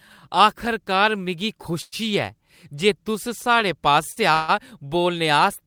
आखरकार! मिगी खुशी ऐ जे तुस साढ़े पासेआ बोलने आस्तै